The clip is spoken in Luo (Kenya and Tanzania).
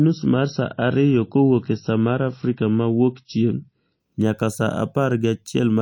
nus mar saa ariyo kowuok e saa mar afrika ma wuokchieng' nyaka saa apar gi achiel